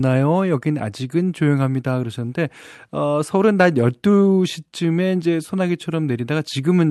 오나요? 여긴 아직은 조용합니다. 그러셨는데, 어, 서울은 낮 12시쯤에 이제 소나기처럼 내리다가 지금은